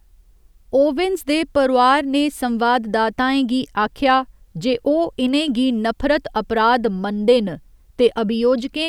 Owens दे परोआर ने संवाददाताएं गी आखेआ जे ओह्‌‌ इ'नें गी नफरत अपराध मनदे न ते अभियोजकें